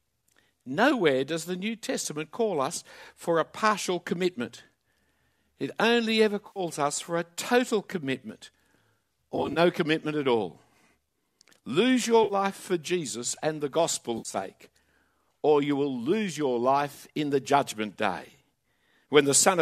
Nowhere does the New Testament call us for a partial commitment. It only ever calls us for a total commitment or no commitment at all. Lose your life for Jesus and the gospel's sake, or you will lose your life in the judgment day when the Son